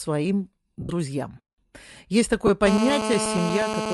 своим друзьям. Есть такое понятие «семья, которую